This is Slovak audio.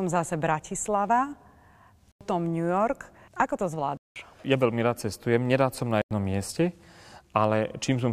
zase Bratislava, potom New York. Ako to zvládaš? Ja veľmi rád cestujem, nerád som na jednom mieste, ale čím som